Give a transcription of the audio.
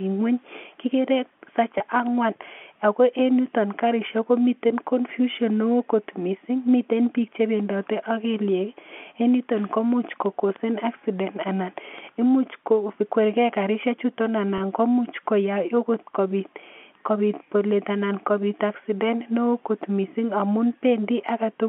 ng'weny kikere sach ang'wan ako en yuton karisiek komiten confusion neoo kot missing miten biik chebendote ak kelyek en yuton komuch ko kosen accident anan imuch ko kwergee karisiek chuton anan komuch koyai okot kobit bolet anan kobit accident neoo kot missing amun bendii aketugul